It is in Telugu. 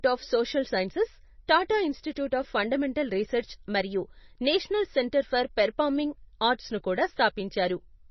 Of social sciences, Tata institute of fundamental research మరియు నేషనల్ సెంటర్ ఫర్ పెర్ఫార్మింగ్ ఆర్ట్స్ను కూడా స్థాపించారు.